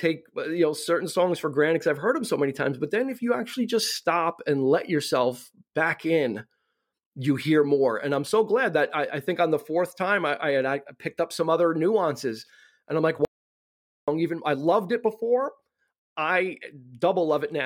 take uh, you know certain songs for granted because I've heard them so many times. But then if you actually just stop and let yourself back in, you hear more. And I'm so glad that I, I think on the fourth time I, I had I picked up some other nuances, and I'm like, song even. I loved it before, I double love it